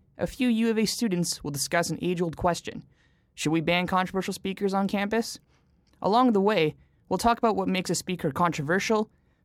a few U of A students will discuss an age old question Should we ban controversial speakers on campus? Along the way, we'll talk about what makes a speaker controversial,